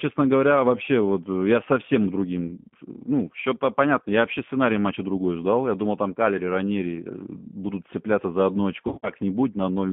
честно говоря, вообще, вот, я совсем другим, ну, счет-то понятно, я вообще сценарий матча другой ждал, я думал, там Калери, Ранери э, будут цепляться за одно очко как-нибудь на 0-0,